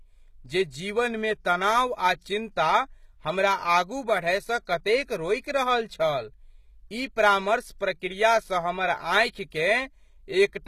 जे जीवनमे तनाव आ चिन्ता हमरा आगू बढ़यसँ कतेक रोकि रहल छल। ई परामर्श प्रक्रियासँ हमर आँखिकेँ एकटा